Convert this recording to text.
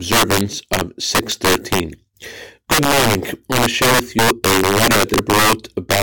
observance of 613. Good morning. I want to share with you a letter that I wrote about